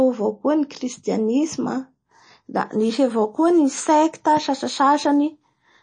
avao koa ny kristianisme da nisy avao koa ny secta sasasany